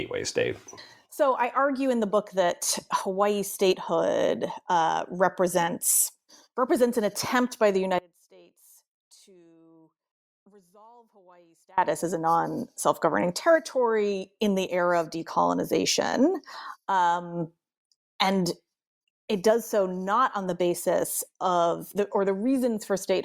gateway state so i argue in the book that hawaii statehood uh, represents represents an attempt by the united status as a non self governing territory in the era of decolonization. Um, and it does so not on the basis of the, or the reasons for